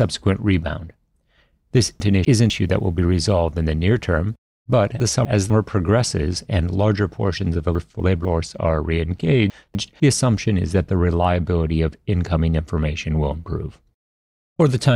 subsequent rebound. This isn't an issue that will be resolved in the near term, but as the summer progresses and larger portions of the labor force are re-engaged, the assumption is that the reliability of incoming information will improve. For the time